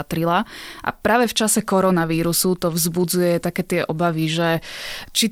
patrila. A práve v čase koronavírusu to vzbudzuje také tie obavy, že či